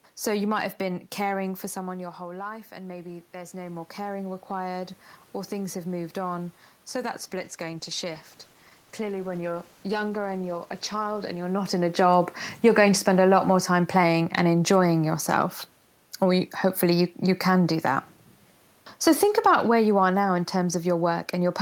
So you might have been caring for someone your whole life, and maybe there's no more caring required, or things have moved on, so that split's going to shift. Clearly, when you're younger and you're a child and you're not in a job, you're going to spend a lot more time playing and enjoying yourself. Or you, hopefully, you, you can do that. So think about where you are now in terms of your work and your